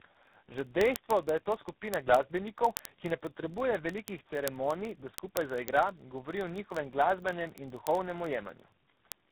Že dejstvo, da je to skupina glasbenikov, ki ne potrebuje velikih ceremonij, da skupaj zaigra, govori o njihovem glasbenem in duhovnem ujemanju.